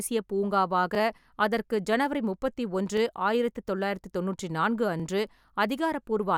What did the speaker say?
தேசியப் பூங்காவாக அதற்கு ஜனவரி முப்பத்தி ஒன்று, ஆயிரத்து தொள்ளாயிரத்து தொண்ணூற்று நான்கு அன்று அதிகாரபூர்வ